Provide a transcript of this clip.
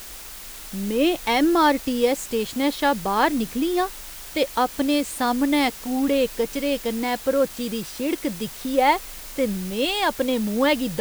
में ऐम्मआरटीऐस्स स्टेशनै शा बाह्‌र निकली आं ते अपने सामनै कूड़े कचरे कन्नै भरोची दी शिड़क दिक्खियै ते में अपने मुहैं गी